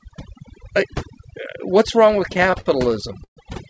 I, uh, what's wrong with capitalism?